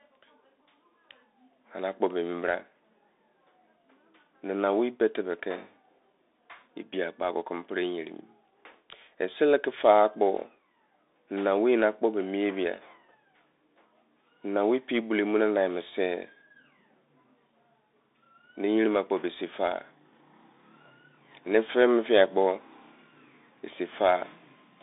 ene akpo ke mie bra nahaowa botebe ke ebiyenin ko peremew, sele ke faigha kpo nana owei pre gbolu nana tue sei fai mene- fia kpo sei fa.